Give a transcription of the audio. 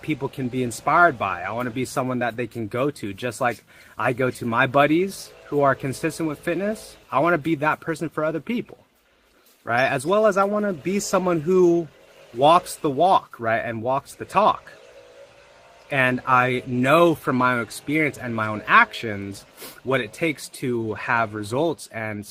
people can be inspired by. I want to be someone that they can go to, just like I go to my buddies who are consistent with fitness. I want to be that person for other people right? As well as I want to be someone who walks the walk, right? And walks the talk. And I know from my own experience and my own actions what it takes to have results and